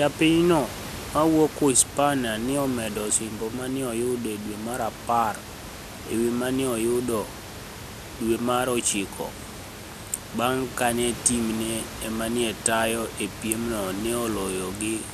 Ja piniy no mawuok Uhispaniia ni e omedo osimbo ma ni e oyudo e dwe mar apar e wi manoyudo e dwe mar ochiko, banig ' kani e timni e ma ni e tayo e piemno ni e oloyo gi